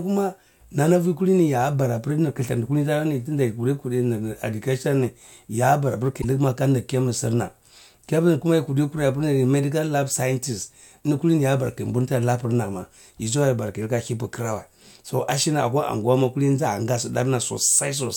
kuma nana vi kulini ya bara apri ini kthr ini kulini tara hani tunda yi kure kure nr education ni ya bara pi kiyi ikma ka nr chemisirna chemisa kuma yi kuri kuri apri nr medical lab scientis ini kulini ya bara kiyi mburnta laprna ma yi tsuwa ya bara kiyi ika hivi krawae ashna akwa anguwama kulini zanga sdar na sosai sosai